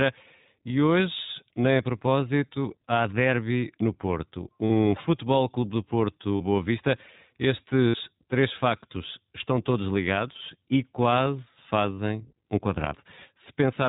E hoje, nem a propósito, há derby no Porto. Um Futebol Clube do Porto Boa Vista. Estes três factos estão todos ligados e quase fazem um quadrado. Se pensarmos